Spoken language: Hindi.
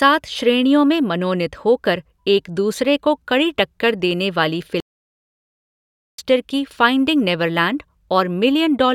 सात श्रेणियों में मनोनीत हो कर एक दूसरे को कड़ी टक्कर देने वाली फ़िल्मों फ़ॉस्टर की फ़ाइंडिंग नेवरलैंड और मिलियन डॉलर